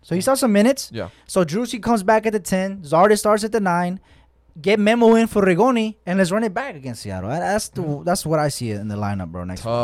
so he saw some minutes. Yeah. So Driussi comes back at the ten. Zardes starts at the nine. Get Memo in for Rigoni, and let's run it back against Seattle. That's the, that's what I see in the lineup, bro. Next tough